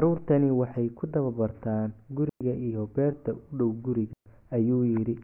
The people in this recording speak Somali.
Caruurtani waxay ku tababartaan guriga iyo beerta u dhow guriga," ayuu yidhi."